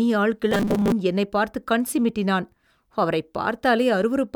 பணியாள் கிளம்பும் முன் என்னைப் பார்த்து கண் சிமிட்டினான். அவரைப் பார்த்தாலே அருவருப்பாக